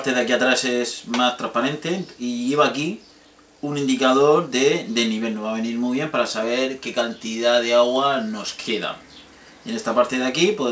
parte de aquí atrás es más transparente y lleva aquí un indicador de, nivel, nos va a venir muy bien para saber qué cantidad de agua nos queda. En esta parte de aquí, pues,